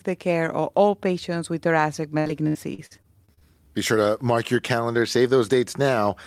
the care of all patients with thoracic malignancies. Be sure to mark your calendar, save those dates now.